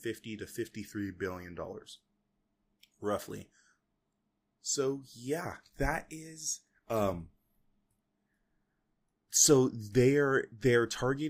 50 to 53 billion dollars roughly. So yeah, that is um so they're they're targeting